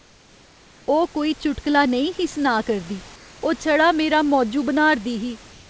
ओह् कोई चुटकला नेईं ही सुनाऽ करदी, ओह् छड़ा मेरा मौजू बनाऽ'रदी ही।